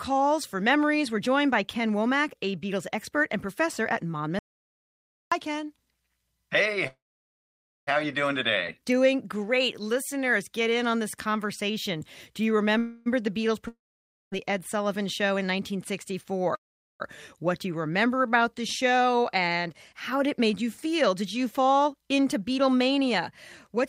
calls for memories, we're joined by Ken Womack, a Beatles expert and professor at Monmouth Hi, Ken. Hey, how you doing today? Doing great. Listeners, get in on this conversation. Do you remember the Beatles' the Ed Sullivan show in 1964? What do you remember about the show and how did it made you feel? Did you fall into Beatlemania. What